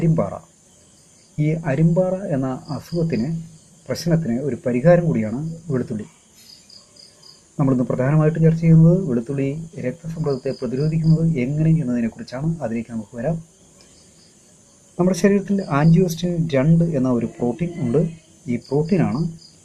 അരിമ്പാറ ഈ അരിമ്പാറ എന്ന അസുഖത്തിന് പ്രശ്നത്തിന് ഒരു പരിഹാരം കൂടിയാണ് വെളുത്തുള്ളി നമ്മളിന്ന് പ്രധാനമായിട്ട് ചർച്ച ചെയ്യുന്നത് വെളുത്തുള്ളി രക്തസമ്മർദ്ദത്തെ പ്രതിരോധിക്കുന്നത് എങ്ങനെ എന്നതിനെക്കുറിച്ചാണ് അതിലേക്ക് നമുക്ക് വരാം നമ്മുടെ ശരീരത്തിൽ ആൻജിയോസ്റ്റിൻ രണ്ട് എന്ന ഒരു പ്രോട്ടീൻ ഉണ്ട് ഈ പ്രോട്ടീനാണ്